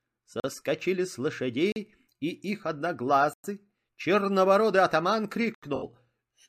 соскочили с лошадей, и их одноглазый, чернобородый атаман крикнул